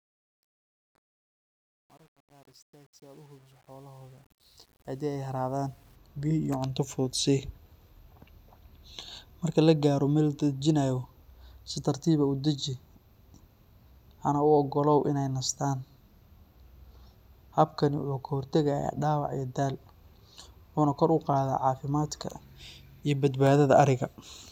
Inta safarku socdo, mararka qaar istaag si aad u hubiso xaaladooda, haddii ay haraadaan, biyo iyo cunto fudud sii. Marka la gaaro meel la dejinayo, si tartiib ah u daji, hana u ogolow inay nastaan. Habkani wuxuu ka hortagayaa dhaawac iyo daal, wuxuuna kor u qaadaa caafimaadka iyo badbaadada ariga.